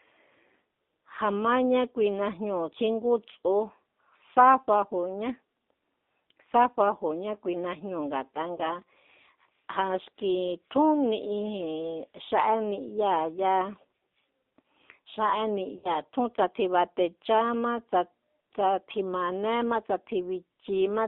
ja maña kui najñúu xi ngu tsu sá fajoñá-sá fajoñá kui najñúu ngst'a'a nga ja xki tjun ni'í xa'e ni'ya ya xa'a ni'ya tsa tjun tjibatecháma sta tjimanéma tsa tji bichima